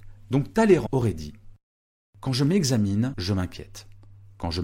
Donc Talleyrand aurait dit Quand je m'examine, je m'inquiète. Quand je